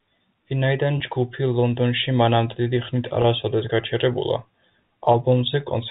ვინაიდან ჯგუფი ლონდონში მანამდე დიდი ხნით არასოდეს გაჩერებულა, ალბომზე